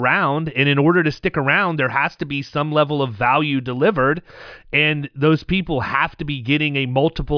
around. And in order to stick around, there has to be some level of value delivered. And those people have to be getting a multiple